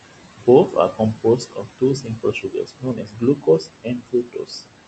both are composed of two simple sugars known as glucose and fructose